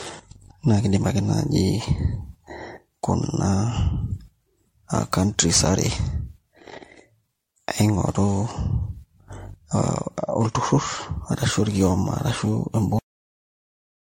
naa kiidim ake naai kuna aa countries are aing'oru olturrur ashu orkioma ashu embodi